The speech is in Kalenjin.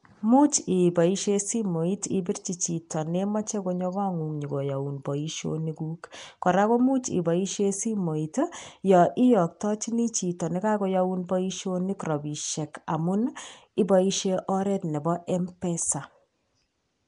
Much iboishe simoit ibirchi chito ne mache konyo kongung nyo koyoun boisionikuk, kora komuch iboisie simoit ii, yo iyoktochini chito ne kakoyoun boisionik rabiisiek amun iboisie oret nebo M-pesa.